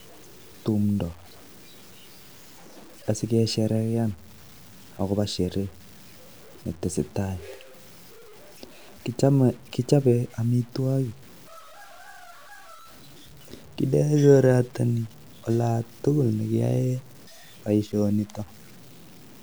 tumdo asikoboiboji akechopei amitwogik eng olatugul olekiyae boishonitok